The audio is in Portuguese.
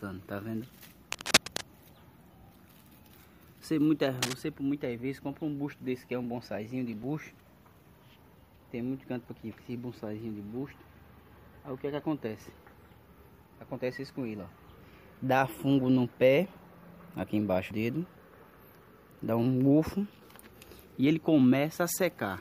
tá vendo? Você, muita, você por muitas vezes compra um busto desse que é um bonsaizinho de busto tem muito canto que esse bonsaizinho de busto. Aí o que é que acontece? Acontece isso com ele, ó. Dá fungo no pé, aqui embaixo dedo. Dá um mofo e ele começa a secar.